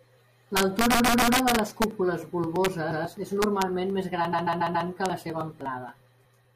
L'altura de les cúpules bulboses és normalment més gran que la seva amplada.